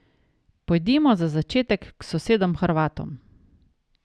Pojdimo za začetek k sosedom Hrvatom.